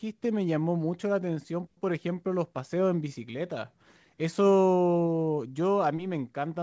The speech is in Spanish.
dijiste me llamó mucho la atención, por ejemplo, los paseos en bicicleta. Eso, yo, a mí me encanta